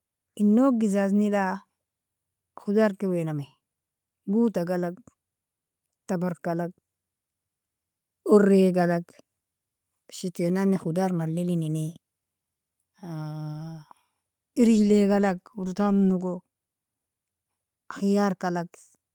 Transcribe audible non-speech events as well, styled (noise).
In no'gh gizaznila, khudarka eoena'meh, guta'galag, taberr'kalag, orre'galag, shiten nane khudar mallelin innei, (hesitation) irijle'galag urutanonogo, khiark'alag.